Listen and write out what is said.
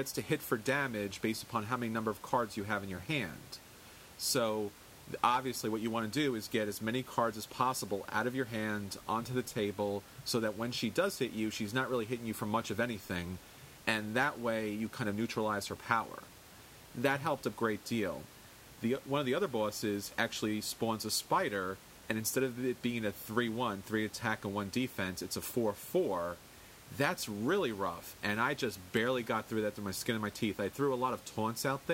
gets to hit for damage based upon how many number of cards you have in your hand. So obviously what you want to do is get as many cards as possible out of your hand onto the table so that when she does hit you she's not really hitting you for much of anything and that way you kind of neutralize her power that helped a great deal the one of the other bosses actually spawns a spider and instead of it being a 3 1, three attack and one defense, it's a 4 4. That's really rough. And I just barely got through that through my skin and my teeth. I threw a lot of taunts out